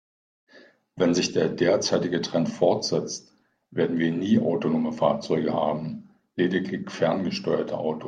Wenn sich der derzeitige Trend fortsetzt, werden wir nie autonome Fahrzeuge haben, lediglich ferngesteuerte Autos.